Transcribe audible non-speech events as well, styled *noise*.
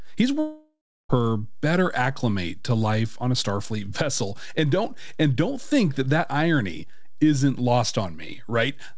He's working her better acclimate to life on a Starfleet *laughs* vessel. And don't and don't think that that irony isn't lost on me, right?